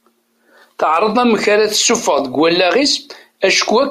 Teɛreḍ amek ara tessuffeɣ deg wallaɣ-is acku akken